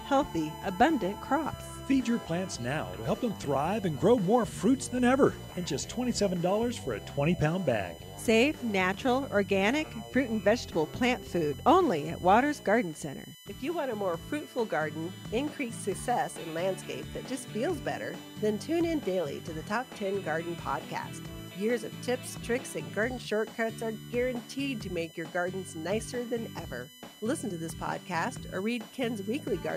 healthy, abundant crops. Feed your plants now to help them thrive and grow more fruits than ever. And just $27 for a 20 pound bag. Safe, natural, organic fruit and vegetable plant food only at Watters Garden Center. If you want a more fruitful garden, increased success in landscape that just feels better, then tune in daily to the Top 10 Garden Podcast. Years of tips, tricks, and garden shortcuts are guaranteed to make your gardens nicer than ever. Listen to this podcast or read Ken's weekly garden